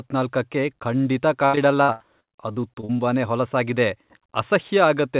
ಐವತ್ನಾಲ್ಕಕ್ಕೆ ಖಂಡಿತ ಕಾಲಿಡಲ್ಲ, ಅದು ತುಂಬಾನೇ ಹೊಲಸಾಗಿದೆ.. ಅಸಹ್ಯ ಆಗತ್ತೆ